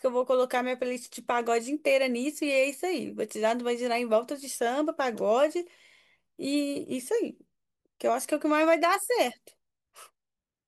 que eu vou colocar minha playlist de pagode inteira nisso e é isso aí. Vou tirar, vai girar em volta de samba, pagode e isso aí. Que eu acho que é o que mais vai dar certo.